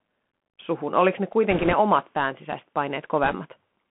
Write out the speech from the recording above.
suhun? Oliko ne kuitenkin ne omat päänsisäiset paineet kovemmat?